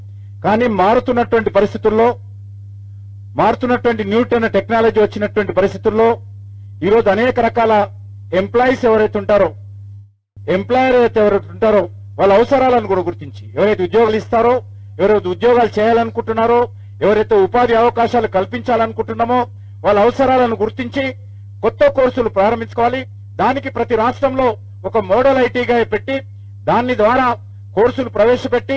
కానీ మారుతున్నటువంటి పరిస్థితుల్లో మారుతున్నటువంటి Newton technology వచ్చినటువంటి పరిస్థితుల్లో ఈరోజు అనేక రకాల ఎంప్లాయీస్ ఎవరైతే ఉంటారో ఎంప్లాయర్ అయితే ఎవరైతే ఉంటారో వాళ్ళ అవసరాలను కూడా గుర్తించి ఎవరైతే ఉద్యోగాలు ఇస్తారో ఎవరైతే ఉద్యోగాలు చేయాలనుకుంటున్నారో ఎవరైతే ఉపాధి అవకాశాలు కల్పించాలనుకుంటున్నామో వాళ్ళ అవసరాలను గుర్తించి కొత్త కోర్సులు ప్రారంభించుకోవాలి దానికి ప్రతి రాష్ట్రంలో ఒక మోడల్ ఐటీగా పెట్టి దాని ద్వారా కోర్సులు ప్రవేశపెట్టి